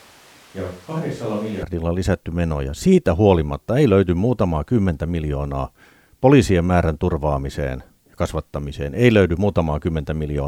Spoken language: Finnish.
Ja kahdeksalla miljardilla lisätty menoja. Siitä huolimatta ei löydy muutamaa kymmentä miljoonaa poliisien määrän turvaamiseen ja kasvattamiseen. Ei löydy muutamaa kymmentä miljoonaa